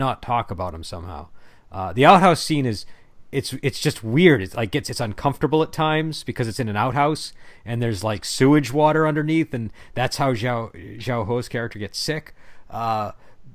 not talk about him somehow. Uh, the outhouse scene is it's it's just weird. It's like it's it's uncomfortable at times because it's in an outhouse and there's like sewage water underneath, and that's how Zhao Zhao Ho's character gets sick. Uh,